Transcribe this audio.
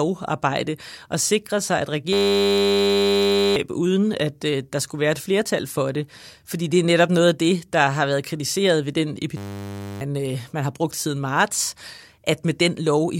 lovarbejde at sikre sig, at regeringen uden at øh, der skulle være et flertal for det. Fordi det er netop noget af det, der har været kritiseret ved den man, øh, man har brugt siden marts at med den lov i